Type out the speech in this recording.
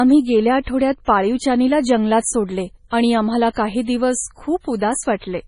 आम्ही गेल्या आठवड्यात पाळीव चानीला जंगलात सोडले आणि आम्हाला काही दिवस खूप उदास वाटले.